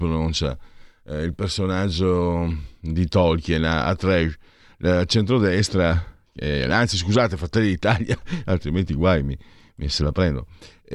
pronuncia eh, il personaggio di Tolkien, Atrej, la centrodestra, eh, anzi scusate, Fratelli d'Italia, altrimenti guai, mi, mi se la prendo.